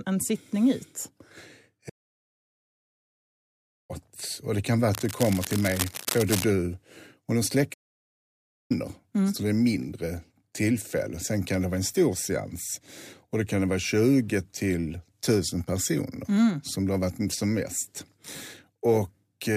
en sittning ut? privat och det kan vara att du kommer till mig, både du och någon släkting vänner. Mm. Så det är mindre tillfällen. Sen kan det vara en stor seans och det kan det vara 20 till 1000 personer mm. som det har varit som mest. Och och